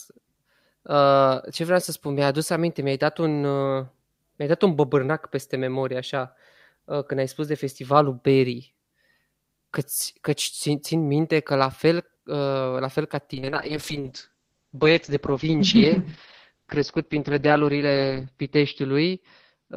Uh, ce vreau să spun, mi-a adus aminte, mi-ai dat un, uh, mi-ai dat un băbârnac peste memorie, așa, uh, când ai spus de festivalul Berry. că, căci țin, țin minte că la fel, uh, la fel ca tine, na, eu fiind băiet de provincie, crescut printre dealurile Piteștiului,